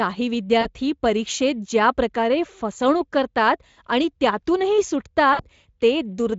काही विद्यार्थी परीक्षेत ज्या प्रकारे फसवणूक करतात आणि त्यातूनही सुटतात, ते